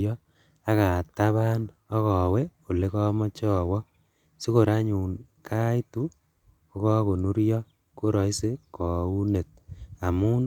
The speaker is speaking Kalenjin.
ak ataban ak owe olekomoche owo sikor anyun kaitu kokokonurio kogor koroisi kounet amun